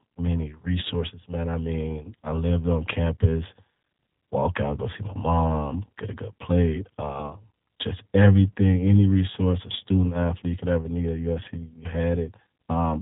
many resources, man. I mean, I lived on campus walk out, go see my mom, get a good plate. Um, just everything, any resource a student athlete could ever need at USC, you had it. Um,